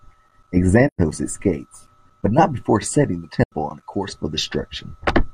Xanatos escapes, but not before setting the Temple on a course for destruction.